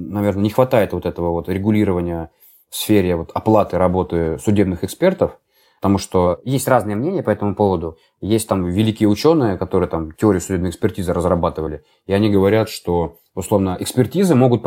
наверное, не хватает вот этого вот регулирования в сфере вот оплаты работы судебных экспертов, потому что есть разные мнения по этому поводу. Есть там великие ученые, которые там теорию судебной экспертизы разрабатывали, и они говорят, что, условно, экспертизы могут